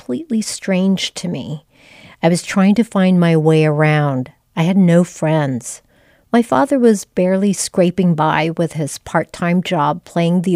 completely strange to me. I was trying to find my way around. I had no friends. My father was barely scraping by with his part time job playing the